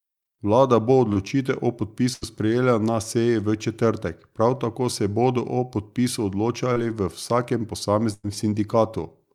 Vlada bo odločitev o podpisu sprejela na seji v četrtek, prav tako se bodo o podpisu odločali v vsakem posameznem sindikatu.